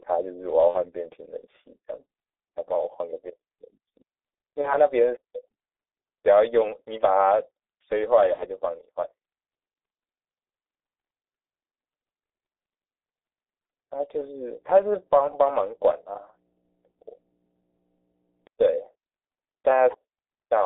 它，就是我要变频冷气这样，他帮我换个变频冷气，因那边。只要用你把它吹坏，了，就帮你换。它就是它是帮帮忙管啊，对，但它但